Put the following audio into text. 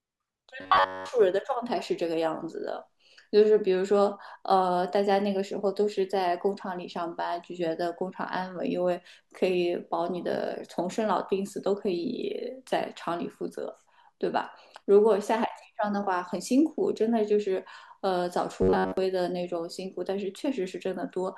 大多数人的状态是这个样子的，就是比如说，呃，大家那个时候都是在工厂里上班，就觉得工厂安稳，因为可以保你的从生老病死都可以在厂里负责，对吧？如果下海经商的话，很辛苦，真的就是，呃，早出晚归的那种辛苦，但是确实是真的多。